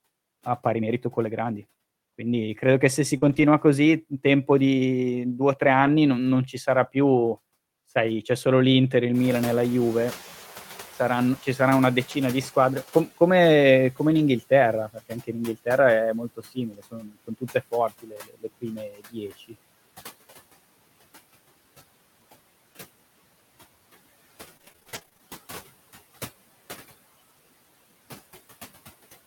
a pari merito con le grandi. Quindi credo che se si continua così, in tempo di due o tre anni non, non ci sarà più, sai, c'è solo l'Inter, il Milan e la Juve, saranno, ci sarà una decina di squadre, com- come, come in Inghilterra, perché anche in Inghilterra è molto simile, sono son tutte forti le, le- le prime dieci.